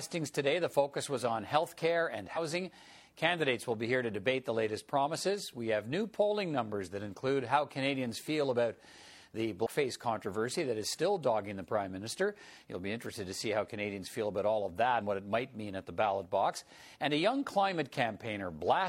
hustings today, the focus was on health care and housing. Candidates will be here to debate the latest promises. We have new polling numbers that include how Canadians feel about the blackface controversy that is still dogging the Prime Minister. You'll be interested to see how Canadians feel about all of that and what it might mean at the ballot box. And a young climate campaigner blasts